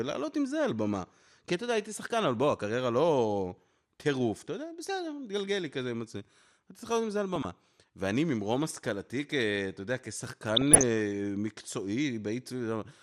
ולעלות עם זה על במה. כי אתה יודע, הייתי שחקן, אבל בוא, הקריירה לא טירוף, אתה יודע, בסדר, מתגלגל לי כזה, עם עצמי. אתה צריך לעלות עם זה על במה. ואני ממרום השכלתי, אתה יודע, כשחקן אה, מקצועי, בייתי,